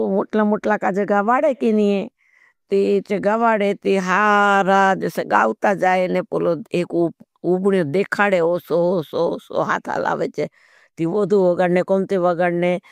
मुटला मुटला काजे गावाडे की नहीं है। जो गावाडे, ती हारा जैसे गावता जाए ने पुलो एक उबने देखाडे, ओसो, ओसो, ओसो हाता लावेचे, ती वोधो वगडने, कमते वगडने,